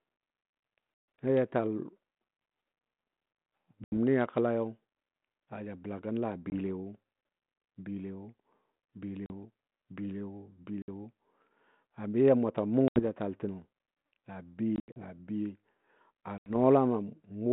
Na ja tal bʊm ni a kəlayo la ja bəla gən la bɨɨle wo bɨɨle wo bɨɨle wo bɨɨle wo bɨɨle wo. La be ja mwata mʊngɔ ja taltəgo a bɨɨ a bɨɨ a nɔɔlam a